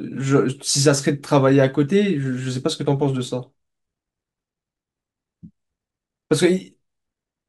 je- si ça serait de travailler à côté, je ne sais pas ce que tu en penses de ça. Parce que